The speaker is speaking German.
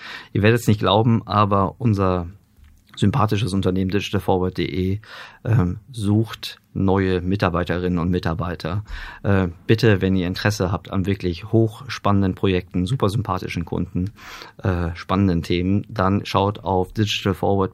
Ihr werdet es nicht glauben, aber unser sympathisches Unternehmen digitalforward.de ähm, sucht neue Mitarbeiterinnen und Mitarbeiter. Äh, bitte, wenn ihr Interesse habt an wirklich hochspannenden Projekten, super sympathischen Kunden, äh, spannenden Themen, dann schaut auf digitalforward.de